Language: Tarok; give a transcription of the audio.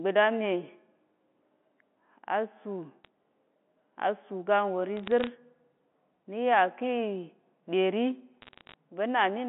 ngbìd ame asù asù-ga nwor izir niya ki ɗyeri va̱na